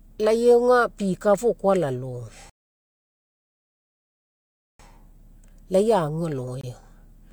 laii aga pikafa oko alalogo, laii agu alogai aga.